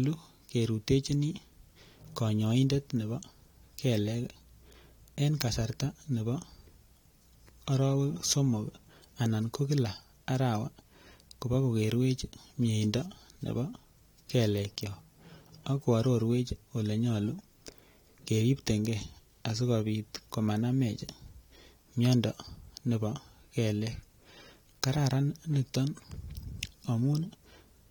kerutechini kanyaindet nepa kelek eng' kasarta nepo arawek somok anan ko kila arawa kopa kokerwech mieindo nepo kelekchok ak koarorwech ole nyalu keripten ge asikopit ko ma namech miondo nepo kelek. Kararan niton amun